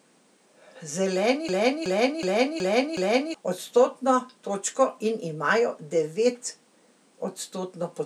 Zeleni odstotno točko in imajo devetodstotno